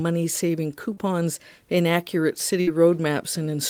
money saving coupons, inaccurate city road maps, and